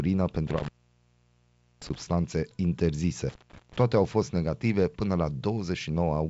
urină pentru substanțe interzise. Toate au fost negative până la 29